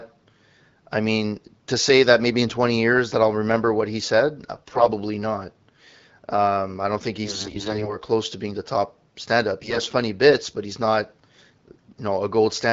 I mean, to say that maybe in 20 years that I'll remember what he said, uh, probably not. Um, I don't think he's he's anywhere close to being the top stand up. He has funny bits, but he's not, you know, a gold